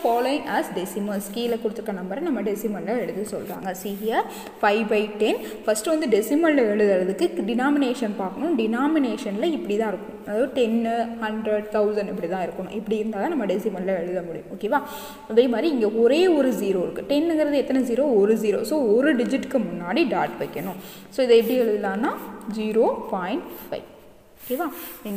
following as decimals. கீழே கொடுத்துருக்க நம்பரை நம்ம டெசிமலில் எழுத சொல்கிறாங்க. See here, 5 by 10. First வந்து டெசிமலில் எழுதுறதுக்கு denomination பார்க்கணும். denominationல இப்படி தான் இருக்கும். அதாவது டென்னு ஹண்ட்ரட் தௌசண்ட் இப்படி தான் இருக்கணும். இப்படி இருந்தால் தான் நம்ம டெசிமலில் எழுத முடியும். ஓகேவா அதே மாதிரி இங்கே ஒரே ஒரு ஜீரோ இருக்குது. டென்னுங்கிறது எத்தனை ஜீரோ ஒரு ஜீரோ ஸோ ஒரு டிஜிட்க்கு முன்னாடி டாட் வைக்கணும். ஸோ இதை எப்படி எழுதலான்னா ஜீரோ பாயிண்ட் ஃபைவ் ஓகேவா